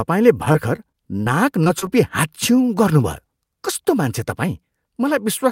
तपाईँले भर्खर नाक नछोपी हाँच्छ्युँ गर्नुभयो, कस्तो मान्छे तपाईँ! मलाई विश्वास